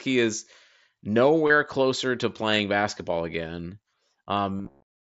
he is nowhere closer to playing basketball again. Um,